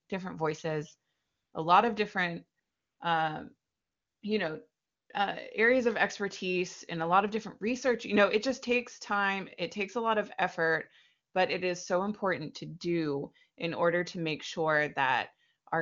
different voices, a lot of different, um, you know, uh, areas of expertise and a lot of different research. You know, it just takes time, it takes a lot of effort, but it is so important to do in order to make sure that our